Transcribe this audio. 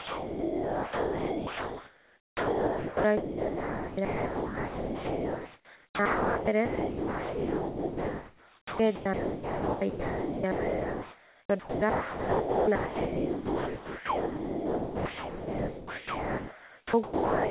thĩiniĩ wa bũrũri witũ, mũno ikũragio na njĩra ya kũhanda mĩrĩyo, na wa mbere nĩ kũharĩria mũgũnda ũkenja mĩtaro, ũkaiganĩria wega, tondũ nĩ ũrabatara gũkorwo na tĩri mũriku biũ nĩguo gwacĩ ĩhote gũciara, koguo wagĩa,